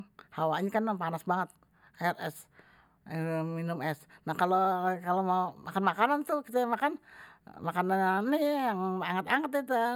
hawanye kan panas banget, air es minum es, nah kalo mau makan makanan tuh kite makan, makan yang anget anget deh tuh